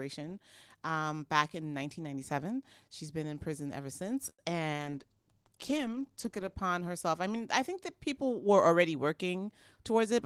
operation um, back in 1997. She's been in prison ever since. And Kim took it upon herself. I mean, I think that people were already working towards it,